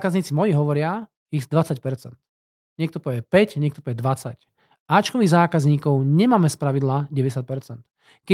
zákazníci moji hovoria, ich 20%. Niekto povie 5, niekto povie 20. Ačkových zákazníkov nemáme z pravidla 90%. Keď